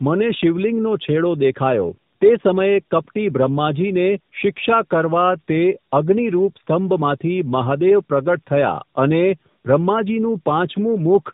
મને શિવલિંગનો છેડો દેખાયો, તે સમયે કપટી બ્રહ્માજીને, શિક્ષા કરવા તે, અગ્નિરૂપ સ્તંભમાંથી, મહાદેવ પ્રગટ થયા અને, બ્રહ્માજીનું પાંચમું મુખ